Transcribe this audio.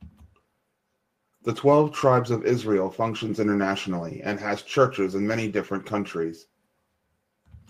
The Twelve Tribes of Israel functions internationally and has "churches" in many different countries.